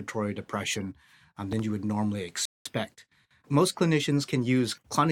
respiratory depression um, than you would normally expect. Most clinicians can use clonidine